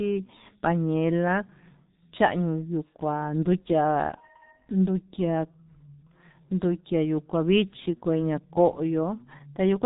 vañela chañuu yukua yui ya nduchia nduchia yuu kua vichi kueña koyo